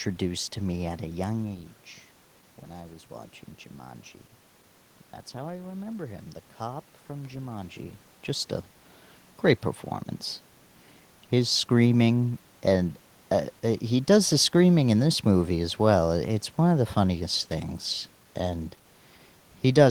introduced to me at a young age when I was watching Jumanji. That's how I remember him, the cop from Jumanji. Just a great performance. His screaming and uh, uh, he does the screaming in this movie as well. It's one of the funniest things, and he does